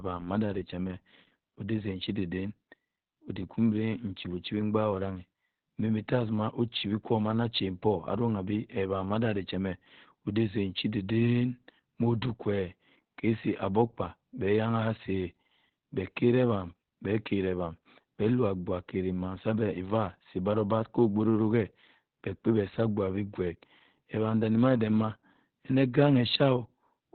ewam ma danne. ode esang chi-deden odiek kwu mmi nkwuwe-okwuwu mbaake ku sangh. mbembe ta itami ochiwi kwa. achen po arongh bah ewam madanne ode esang chi-deden modokwu. ke-osi aba-akpa beh ma kere ewan. beh ma wka abuagha akere mwam se abhe. se ubare-ubare sa okpei roto. peh kpeh beh sa abuagha beh kweph. Ewan danema na ganha esha.